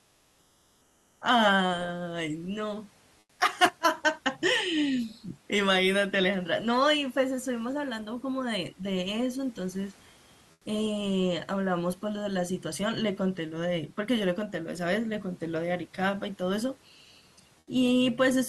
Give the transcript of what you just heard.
Ay, no. Imagínate, Alejandra. No, y pues estuvimos hablando como de, de eso, entonces eh, hablamos por lo de la situación, le conté lo de, porque yo le conté lo de esa vez, le conté lo de Aricapa y todo eso, y pues